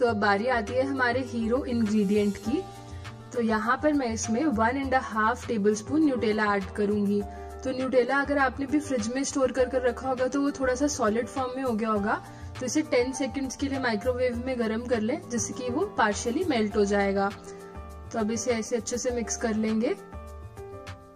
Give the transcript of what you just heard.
तो अब बारी आती है हमारे हीरो इंग्रेडिएंट की तो यहाँ पर मैं इसमें one and half tablespoon Nutella add करूँगी तो न्यूटेला अगर आपने भी फ्रिज में स्टोर कर कर रखा होगा तो वो थोड़ा सा सॉलिड फॉर्म में हो गया होगा तो इसे 10 सेकंड्स के लिए माइक्रोवेव में गर्म कर लें जिससे कि वो पार्शियली मेल्ट हो जाएगा तो अब इसे ऐसे अच्छे से मिक्स कर लेंगे